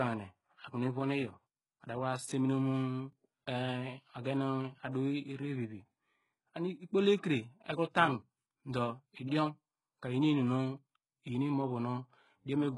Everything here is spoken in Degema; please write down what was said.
ogbanke akro von iyor ava. a semine mu adu iri vivi ikpoi ekre ekrota do udiom mi